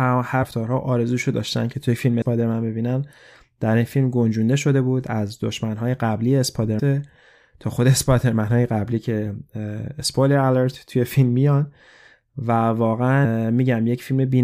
هر طرفدارها آرزوشو داشتن که توی فیلم اسپایدرمن ببینن در این فیلم گنجونده شده بود از دشمنهای قبلی اسپایدرمنهای گرفته تا خود اسپایدرمن های قبلی که اسپویلر الرت توی فیلم میان و واقعا میگم یک فیلم